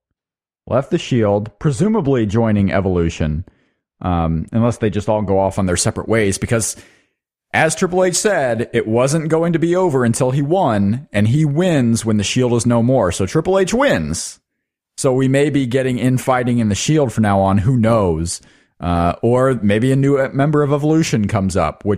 left the Shield, presumably joining Evolution, um, unless they just all go off on their separate ways. Because, as Triple H said, it wasn't going to be over until he won, and he wins when the Shield is no more. So Triple H wins. So we may be getting infighting in the Shield from now on. Who knows? Uh, or maybe a new uh, member of Evolution comes up,